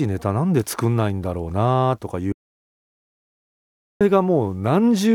いネタなんで作んないんだろうなとかいうれがもう何十